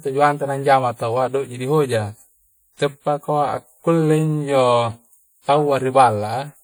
tujuangta anjama ki taua doi na ji dihoja. teppa dikua kulle injo taua ri balla a